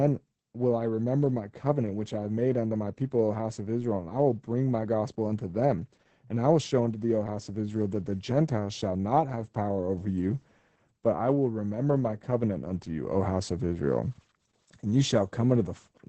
then will I remember my covenant which I have made unto my people, O house of Israel, and I will bring my gospel unto them. And I will show unto thee, O house of Israel, that the Gentiles shall not have power over you, but I will remember my covenant unto you, O house of Israel. And ye shall come unto the